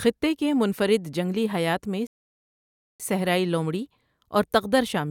خطے کے منفرد جنگلی حیات میں صحرائی لومڑی اور تغدر شامل